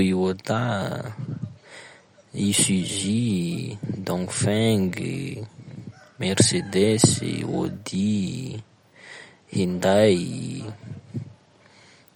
Toyota, Isuzu, Dong Feng i, Mercedes ii, Odi, Huyndai i,